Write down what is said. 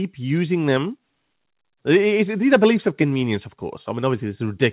using them. these are beliefs of convenience, of course. I mean, obviously, this is